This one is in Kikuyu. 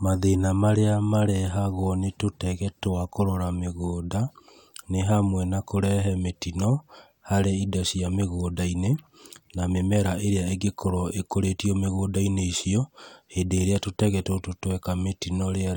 Mathĩna marĩa marehagwo nĩ tũtege twa kũrora mĩgunda nĩ hamwe na kũrehe mĩtino harĩ indo cia mĩgũnda-inĩ na mĩmera ĩrĩa ĩngĩkorwo ĩkũrĩtio mĩgũndainĩ icio hĩndĩ ĩrĩa tũtege tũtũ tweka mĩtino